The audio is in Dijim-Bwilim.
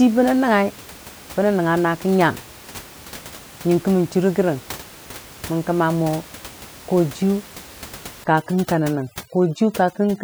jii bəbən nəngnga bənən nəngnga naa kə nyang yingkə mən chure gəri mən kəmma mo kojiyu ka kɨkan nən nəng kojiiyʊ ka kəngo